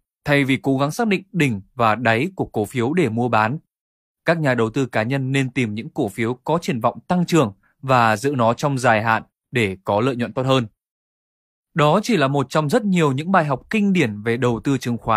thay vì cố gắng xác định đỉnh và đáy của cổ phiếu để mua bán. Các nhà đầu tư cá nhân nên tìm những cổ phiếu có triển vọng tăng trưởng và giữ nó trong dài hạn để có lợi nhuận tốt hơn. Đó chỉ là một trong rất nhiều những bài học kinh điển về đầu tư chứng khoán